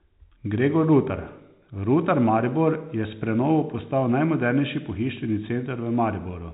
Gregor Rutar: "Rutar Maribor je s prenovo postal najmodernejši pohištveni center v Mariboru.